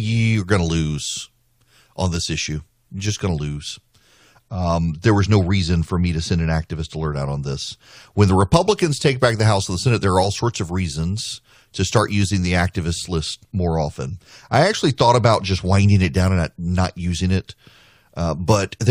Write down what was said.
you're going to lose on this issue. You're just going to lose. Um, there was no reason for me to send an activist alert out on this. When the Republicans take back the House and the Senate, there are all sorts of reasons to start using the activist list more often. I actually thought about just winding it down and not, not using it. Uh, but there